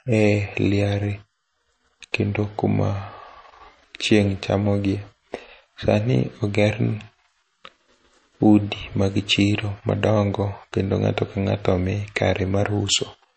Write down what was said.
e liare, kendo kuma chieng' chamogi. Sani oger udi mag chiro madongo kendo ng'ato kang'ato omi kare mar uso.